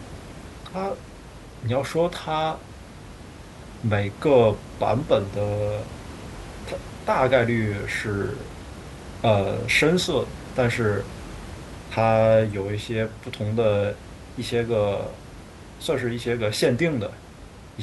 它，你要说它每个版本的，它大概率是呃深色的，但是它有一些不同的一些个，算是一些个限定的一